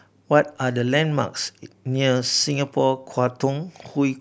what are the landmarks near Singapore Kwangtung Hui